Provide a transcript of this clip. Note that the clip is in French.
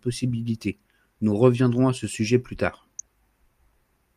possibilité, nous reviendrons à ce sujet plus tard.